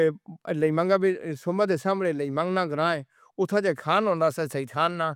لئی منگوا بھی۔ سومواتی سمرے لئی منگانا گرامین خانوں کا س्थان نا